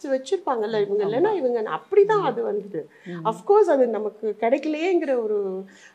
வச்சிருப்பாங்கல்ல இவங்க இல்லைன்னா இவங்க அப்படிதான் அது வந்தது அஃப்கோர்ஸ் அது நமக்கு கிடைக்கலையேங்கிற ஒரு